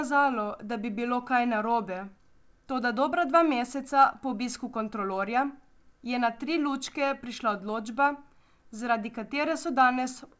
kazalo, da bi bilo kaj narobe, toda dobra dva meseca po obisku kontrolorja je na Tri lučke prišla odločba, zaradi katere so danes